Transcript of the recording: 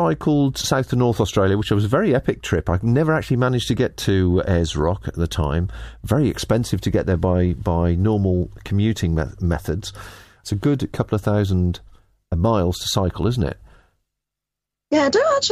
cycled south to North Australia, which was a very epic trip. I never actually managed to get to Ayers Rock at the time. Very expensive to get there by, by normal commuting me- methods. It's a good couple of thousand uh, miles to cycle, isn't it? Yeah, I don't